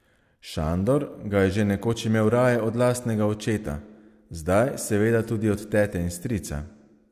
Šandor ga je že nekoč imel raje od lastnega očeta, zdaj seveda tudi od tete in strica.